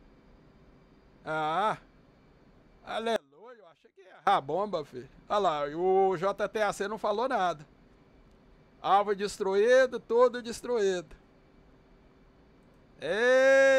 Ah. Aleluia, errar a bomba, fi. Olha lá, o JTAC não falou nada. Alvo destruído, todo destruído. Ei,